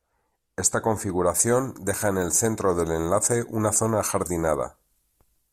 Esta configuración deja en el centro del enlace una zona ajardinada.